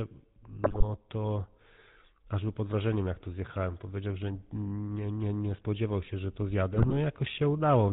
no to aż był pod wrażeniem, jak to zjechałem. Powiedział, że nie, nie, nie spodziewał się, że to zjadę. No jakoś się udało.